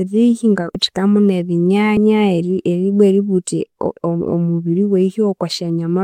yabirihya ingathekamo n'ebinyanya eri eri ibbwa eribugha wuthi oo omubiri w'eyihya olya ow'oko syanyama